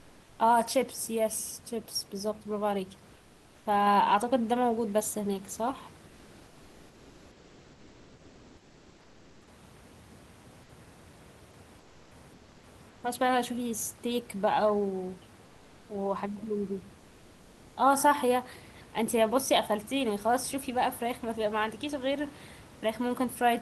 اه تشيبس يس تشيبس بالظبط برافو عليكي فأعتقد ده موجود بس هناك صح؟ خلاص بقى شوفي ستيك بقى و... وحاجات من دي اه صح يا انت يا بصي قفلتيني خلاص شوفي بقى فراخ ما, في... ما عندكيش غير فراخ ممكن فرايد